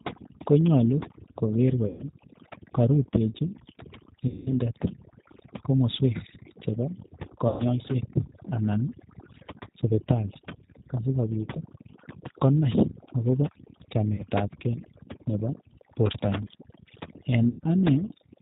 konyalu koger kole karutechi inendet komoswek chebo konyoiset anan sipitali asigopit konai agobo chametabke agobo bortanyin. En ane